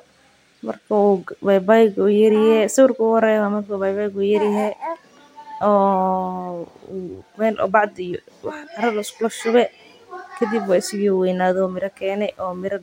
marka uu yaryahay oo meel wax liskugu shube